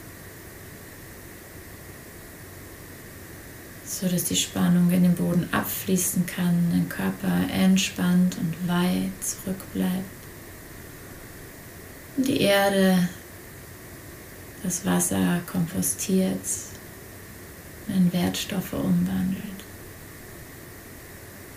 So dass die Spannung in den Boden abfließen kann, dein Körper entspannt und weit zurückbleibt. Und die Erde, das Wasser kompostiert, in Wertstoffe umwandelt.